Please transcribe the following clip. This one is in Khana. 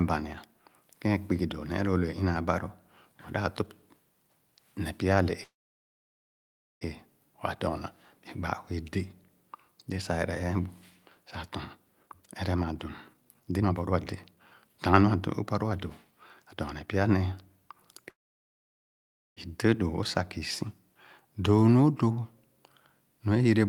a’bania, ;kē kpugi dōō nee lō lō é inaa ba lō. Ō, dāp tōp neh pya a’le ēē, wa dɔɔna i gbaa wēē dé é sah ere eebu sah Iɔ̄ma, ere maa dum, dé nu abɔlóó a’dé, dāān nu a’do, abɔlóó a’do, dɔɔne pya nee. Bi dé dōōwò sah kiisi. Dōō nu i dóó, nu é yere